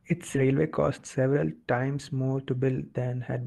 It seems railway cost several times more to build than had